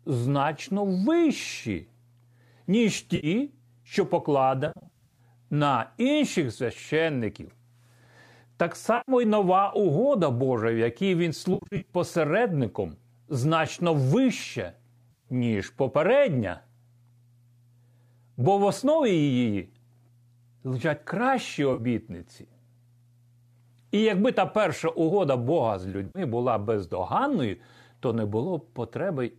значно вищі, ніж ті, що покладено на інших священників. Так само й нова угода Божа, в якій він служить посередником, значно вища, ніж попередня. Бо в основі її лежать кращі обітниці. І якби та перша угода Бога з людьми була бездоганною, то не було б потреби